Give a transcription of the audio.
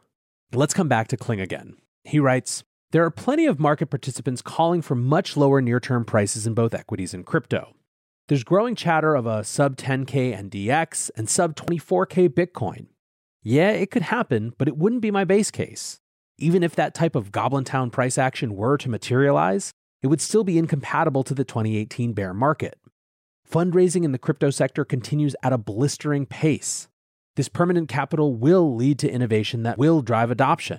Let's come back to Kling again. He writes There are plenty of market participants calling for much lower near term prices in both equities and crypto. There's growing chatter of a sub 10K NDX and sub 24K Bitcoin. Yeah, it could happen, but it wouldn't be my base case even if that type of Goblin Town price action were to materialize, it would still be incompatible to the 2018 bear market. Fundraising in the crypto sector continues at a blistering pace. This permanent capital will lead to innovation that will drive adoption.